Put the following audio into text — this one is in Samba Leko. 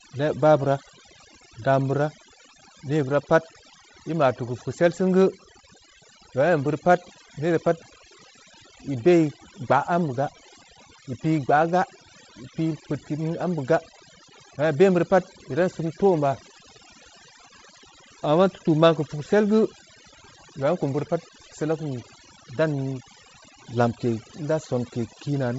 De, bah beuraa. dam beuraa. de beuraa pat, ii maa tuu keu puksel sen geu, zongha ii em beurii geu pat, nere pat ii bei gbaa ambe gaa, ii pii gbaa gaa, ii pii peutke ambe gaa. zongha ii ben deu pat, ii dai sod ton baa, amma nti tuu man keu puksel geu, zongha nkum beuri pat puksel dan lamke, nda sonke kii naa,